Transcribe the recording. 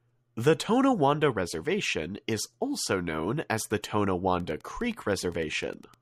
The Tonawanda Reservation is also known as the Tonawanda Creek Reservation.